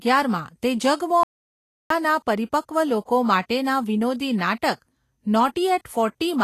અગિયારમાં, તે જગમોહન મુંધરાના પરિપકવ લોકો માટેના વિનોદી નાટક, નૉટી એટ ફોર્ટીમાં